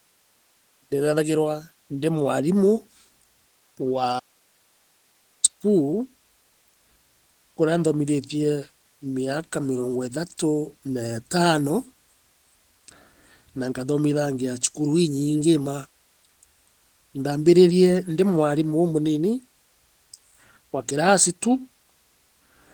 Ndireethagirwa ndi mwarimu wa school kuria nthoomithitie miaka mirongo ithatu neetano, na nkathomithangia cukuru inyiinge maa. Ndaambiririe ndii mwarimu uumuniini wa kirasi tu,